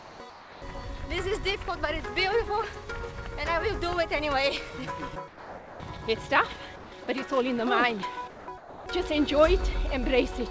This is difficult, but it's beautiful, and I will do it anyway. it's tough, but it's all in the mind. Just enjoy it, embrace it.